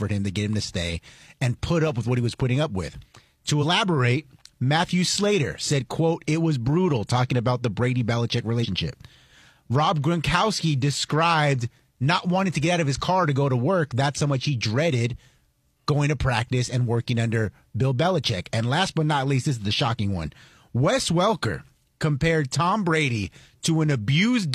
him to get him to stay and put up with what he was putting up with. To elaborate, Matthew Slater said, quote, it was brutal talking about the Brady Belichick relationship. Rob Gronkowski described not wanting to get out of his car to go to work. That's how much he dreaded going to practice and working under Bill Belichick. And last but not least, this is the shocking one. Wes Welker compared Tom Brady to an abused